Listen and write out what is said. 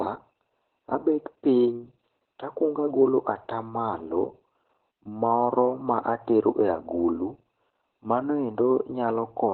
abet pinytakwonga golo atamalo moro ma atero e agulu. Manoendo nyalo